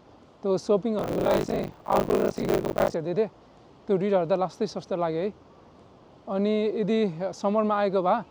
त्यो सपिङहरूको लागि चाहिँ अल्कोहल र सिगरेटको प्राइस हेर्दै थिएँ त्यो दुइटा त लास्टै सस्तो लाग्यो है अनि यदि समरमा आएको भए